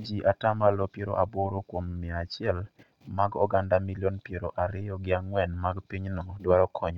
ji ata malo piero aboro kuom mia achiel mag oganda milion piero ariyo gi ang'wen mag pinyno dwaro kony